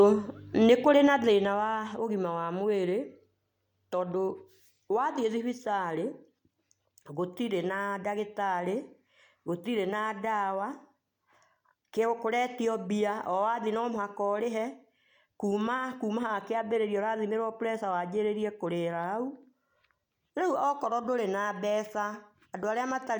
nĩ kũrĩ na thĩna wa ũgima wa mwĩrĩ tondũ wathiĩ thibitarĩ, gũtirĩ na ndagĩtarĩ, gũtirĩ na ndawa, nĩ kũretio mbia, o wathiĩ no mũhaka ũrĩhe. Kuuma kuuma haha kĩambĩrĩria ũrathimĩrwo pressure, waanjirĩrie kũrĩhĩra hau. Rĩu okorwo ndũrĩ na mbeca, andũ arĩa matarĩ